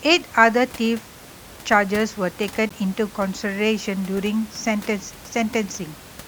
eight other theft charges were taken into consideration during sentencing